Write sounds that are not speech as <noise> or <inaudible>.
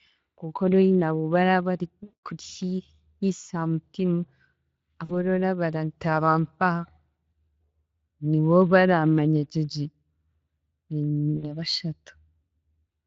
konka ora oine abo abakuri hi- hiisa ha mutima aboora orabara nti aba mpaha nibo baraamanya gye gye <hesitation> ni bashatu.